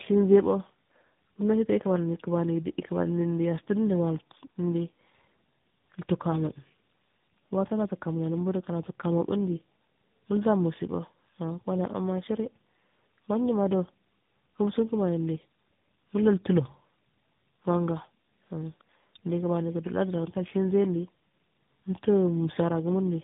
wawnashizibbo numshisi kimaniya makima ndide kimaniyandistundedu'alunde wultulcanno walnatukamocymbud kamuwalundi, ndamusibbu kimaniyabulmo ashin wanyi mado wusan kimandi wulultulo ndi kimanigul lardudo ngushenzani untusarangundi,